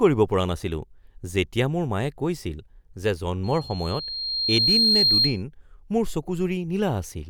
কৰিব পৰা নাছিলোঁ যেতিয়া মোৰ মায়ে কৈছিল যে জন্মৰ সময়ত এদিন নে দুদিন মোৰ চকুযুৰি নীলা আছিল।